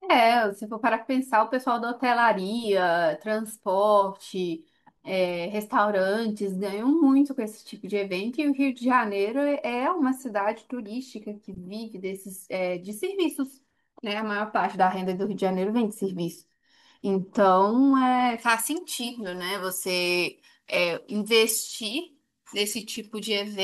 É, se for parar pra pensar, o pessoal da hotelaria, transporte, é, restaurantes ganham muito com esse tipo de evento. E o Rio de Janeiro é uma cidade turística que vive desses, é, de serviços, né? A maior parte da renda do Rio de Janeiro vem de serviço. Então, é, faz sentido, né? Você é, investir nesse tipo de evento,